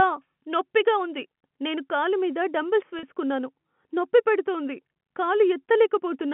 నొప్పిగా ఉంది. నేను కాలు మీద డంబెల్స్ వేసుకున్నాను, నొప్పి పెడుతోంది. కాలు ఎత్తలేకపోతున్నాను.